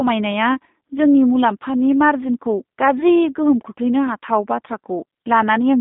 खमायनाया जोंनि मुलाम्फानि मार्जिनखौ गाज्रि गोहोम खोख्लैनो हाथाव बाथ्राखौ लानानै आं